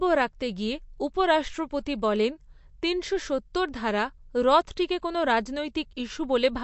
রাখতে গিয়ে উপরাষ্ট্রপতি বলেন তিনশো সত্তর ধারা রদটিকে কোন রাজনৈতিক ইস্যু বলে